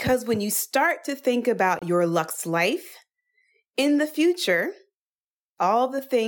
Because when you start to think about your Lux life in the future, all the things